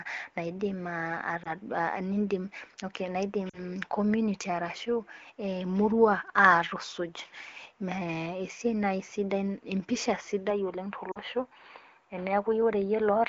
naidim community arashu emurua aatusuj. Empisha sidai oleng' tolosho teneaku ore iiyie loata